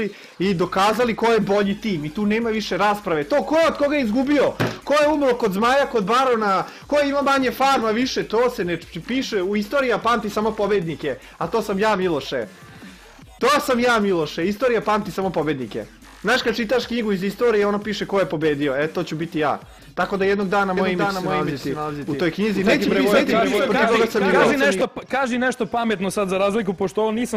i dokazali ko je bolji tim. I tu nema više rasprave. To ko je od koga izgubio, ko je umro kod zmaja, kod barona, ko je ima manje farma, nema više, to se ne piše, u istorija pamti samo pobednike, a to sam ja Miloše. To sam ja Miloše, istorija pamti samo pobednike. Znaš kad čitaš knjigu iz istorije, ono piše ko je pobedio, e to ću biti ja. Tako da jednog dana moje ime će se nalaziti u toj knjizi, neće pisati proti koga sam igrao. Kaži nešto, pa, nešto pametno sad za razliku, pošto ovo nisam